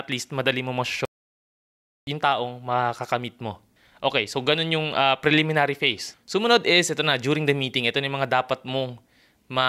at least madali mo ma-shortlist yung taong makakamit mo. Okay, so ganun yung uh, preliminary phase. Sumunod is, ito na, during the meeting, ito na yung mga dapat mong